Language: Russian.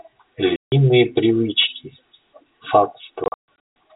львиные привычки, фатство.